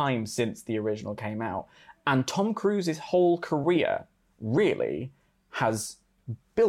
time since the original came out, and Tom Cruise's whole career really has